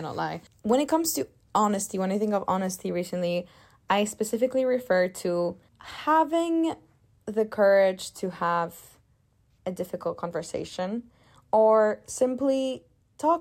cannot lie. When it comes to honesty, when I think of honesty recently, I specifically refer to having the courage to have a difficult conversation or simply